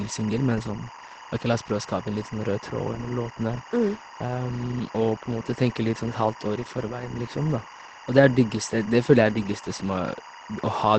singel-singel, men sånn Ok, la oss prøve å skape en liten sånn rød tråd gjennom låtene. Mm. Um, og på en måte tenke litt sånn et halvt år i forveien, liksom, da. Og det er diggeste Det føler jeg er diggeste som har å ha